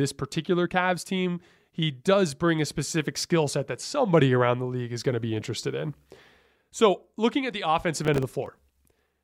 this particular Cavs team, he does bring a specific skill set that somebody around the league is going to be interested in. So, looking at the offensive end of the floor,